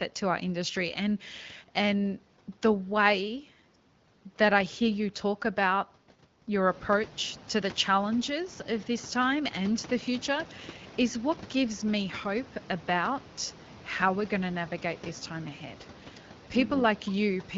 to our industry, and and the way that I hear you talk about your approach to the challenges of this time and the future is what gives me hope about how we're going to navigate this time ahead. People mm-hmm. like you,